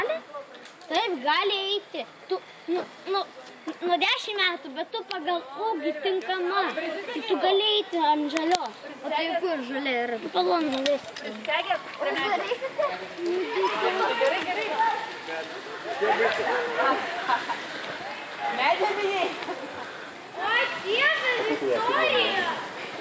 Taip, gali eiti. Tu, nu, nu, nuo dešimt metų, bet tu pagal ūgį tinkama. Tai tu gali eiti ant žalios. O tai kur žalia yra? Palon žalės. Gerai, gerai.